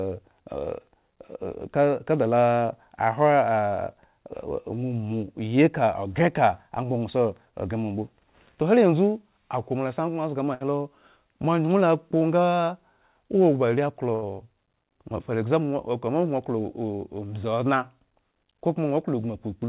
a ka kada la nwo mo yi ka oghere ka amgbnaŋ. gŋo si oghre ma mbo. toh hare yanzu okoh. mo asiamgbaŋ zga ma helo, mo any̱uŋ lo akpo nga, owo ba are aklo for examlple kama owo gŋo klo ombbzi odŋa. kokoma nwo klo gboŋ akpukplu,